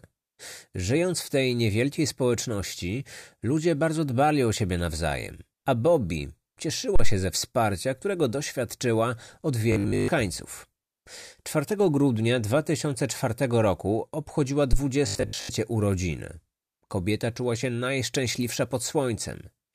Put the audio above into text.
Żyjąc w tej niewielkiej społeczności, ludzie bardzo dbali o siebie nawzajem, a Bobby cieszyła się ze wsparcia, którego doświadczyła od wielu mieszkańców. 4 grudnia 2004 roku obchodziła 23 urodziny. Kobieta czuła się najszczęśliwsza pod słońcem